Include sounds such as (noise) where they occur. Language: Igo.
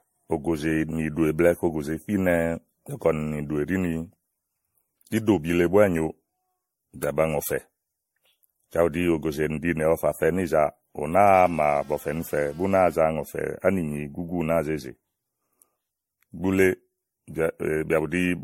ògòzè nìɖòè, blɛ̀ɛ kɔ ògòzè e fínɛ ɔ̀gɔ̀nì nìɖòè ɖí ni. íɖòbi le búá nyòo, bìà ba ŋɔ̀fɛ, kaɖi ògòzè nìɖinè ɔwɔ fà fɛ nízàa ùnàáa mà bɔ̀fɛ̀nifɛ bú náa za ŋɔ̀fɛ̀ áni nyi gúgú nàáa ze zè bule, bìà (hesitation) bù tè bìà bù